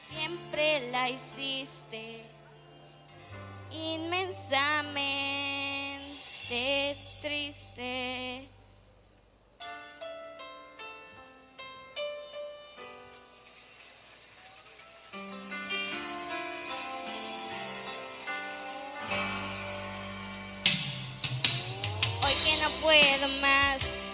siempre la hiciste inmensamente triste. Hoy que no puedo más,